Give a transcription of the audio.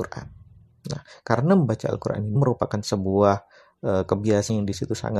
Al-Qur'an. Nah, karena membaca Al-Qur'an ini merupakan sebuah e, kebiasaan yang di situ sangat